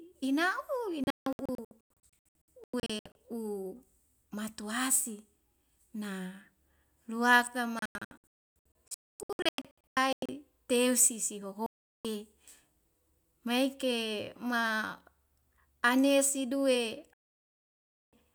ina'u inau u uwe u matuwasi na nuakama sukure pai teu si sihoho'e meke ma aune sidue